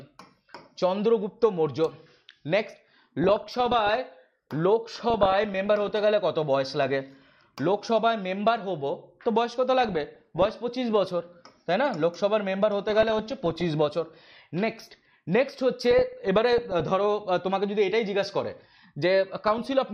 Chandragupta Maurya next লোকসভায় লোকসভায় member হতে গেলে কত বয়স লাগে লোকসভায় মেম্বার হব তো বয়স কত লাগবে বয়স পঁচিশ বছর তাই না লোকসভার মেম্বার হতে গেলে হচ্ছে পঁচিশ বছর নেক্সট নেক্সট হচ্ছে এবারে ধরো তোমাকে যদি এটাই জিজ্ঞাসা করে যে কাউন্সিল অফ